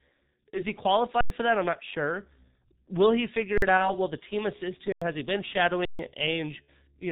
he qualified for that? I'm not sure. Will he figure it out? Will the team assist him? Has he been shadowing Ainge? You